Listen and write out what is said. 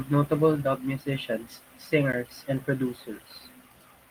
of notable dub musicians, singers and producers.